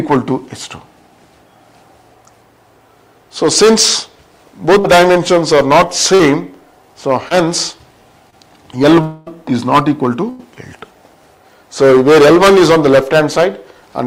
equal to S2. So, since both the dimensions are not same, so, hence L1 is not equal to L2. So, where L1 is on the left hand side and